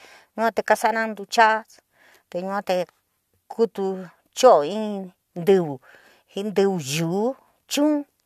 salara ntucha’a te yua te kutu cho’oi jii inn ntíví, jii ntíví yuu chuun